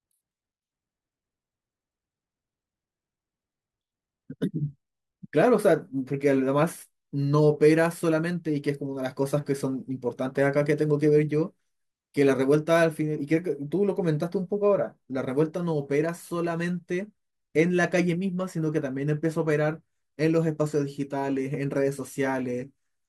Claro, o sea, porque además no opera solamente y que es como una de las cosas que son importantes acá que tengo que ver yo, que la revuelta al final, y que que tú lo comentaste un poco ahora, la revuelta no opera solamente en la calle misma, sino que también empieza a operar en los espacios digitales, en redes sociales,